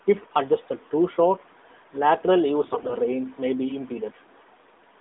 If adjusted too short, lateral use of the reins may be impeded.